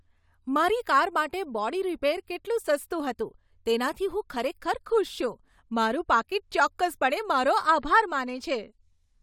મારી કાર માટે body repair કેટલું સસ્તું હતું તેનાથી હું ખરેખર ખુશ છું, મારું પાકીટ ચોક્કસપણે મારો આભાર માને છે!